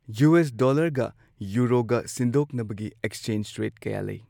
U S ꯗꯣꯂꯔꯒ ꯌꯨꯔꯣꯒ ꯁꯤꯟꯗꯣꯛꯅꯕꯒꯤ ꯑꯦꯛꯆꯦꯟꯁ ꯔꯦꯠ ꯀꯌꯥ ꯂꯩ꯫